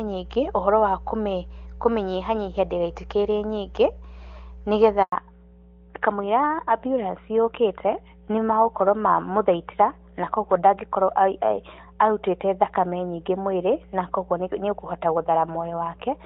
nyingĩ ũhoro wa kũmĩnyihanyihia ndĩgaitĩke ĩ nyingĩ nĩgetha kamũiria amburanci yokĩte nĩ magũkorwo mamũthaitĩra na kwoguo ndagĩkorwo arutĩte thakame nyingĩ mwĩrĩ na kwoguo nĩ ũkũhota hũthara mwĩrĩ wake,